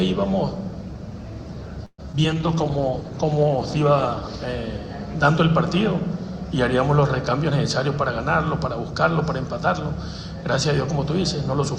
ahí vamos viendo cómo, cómo se iba eh, dando el partido y haríamos los recambios necesarios para ganarlo, para buscarlo, para empatarlo. Gracias a Dios, como tú dices, no lo